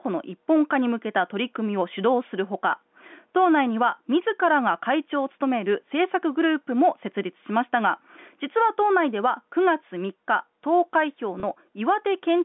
補の一本化に向けた取り組みを主導するほか党内には自らが会長を務める政策グループも設立しましたが実は党内では9月3日投開票の岩手県